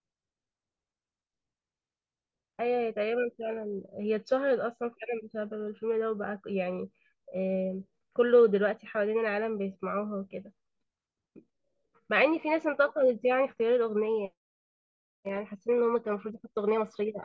أيوة هي تقريبا فعلا هي اتشهرت أصلا فعلا بسبب الفيلم ده وبقى ك- يعني آه، كله دلوقتي حوالين العالم بيسمعوها وكده مع إن في ناس انتقدت يعني اختيار الأغنية يعني حاسين ان هم كان المفروض يحطوا اغنيه مصريه